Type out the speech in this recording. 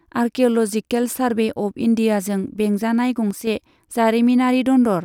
Archaeological survey of इन्डियाजों बेंजानाय गंसे जारिमिनारि दन्दर।